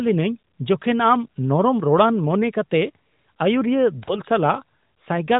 ᱞᱤᱱᱟᱹᱧ ᱡᱚᱠᱷᱮᱱ ᱟᱢ ᱱᱚᱨᱚᱢ ᱨᱚᱲᱟᱱ ᱢᱚᱱᱮ ᱠᱟᱛᱮᱜ ᱟᱹᱭᱩᱨᱤᱭᱟᱹ ᱥᱟᱞᱟᱜ ᱥᱟᱭᱜᱟᱫ